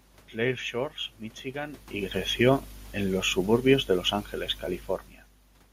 Clair Shores, Míchigan y creció en los suburbios de Los Ángeles, California.